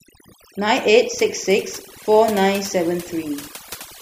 nine eight six six four nine seven three